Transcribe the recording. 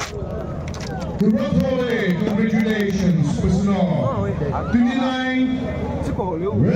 Kuratole, congratulations, Personal. 29